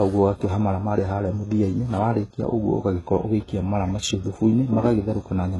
ũguo ũgakĩoha mara maarĩa harĩa mũthia-inĩ na warĩkia ũguo ũgagĩkorwo ũgĩikia mara macio thubu-inĩ magagĩtherũka na nyama